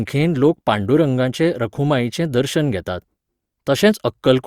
संख्येन लोक पांडुरंगाचें रखुमाईचें दर्शन घेतात, तशेंच अक्कलकोट